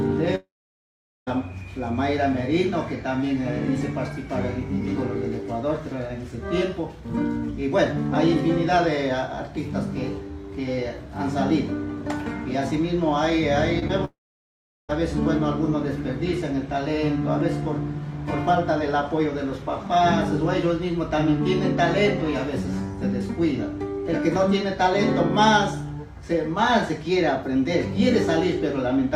video, la la Mayra Merino, que también eh, hice participar en Ídolos del Ecuador en ese tiempo. Y bueno, hay infinidad de artistas que que han salido. Y asimismo hay, hay nuevos a veces, bueno, algunos desperdician el talento, a veces por, por falta del apoyo de los papás, o ellos mismos también tienen talento y a veces se descuida El que no tiene talento más se, más se quiere aprender, quiere salir, pero